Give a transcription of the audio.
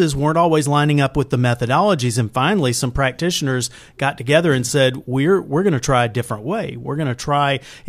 weren't always lining up with the methodologies and finally some practitioners got together and said we're we're going to try a different way we're going to try